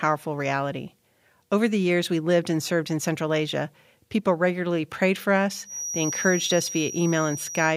powerful reality. Over the years we lived and served in Central Asia, people regularly prayed for us, they encouraged us via email and Skype,